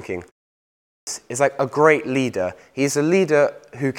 thinking, Jesus is like a great leader. He's a leader who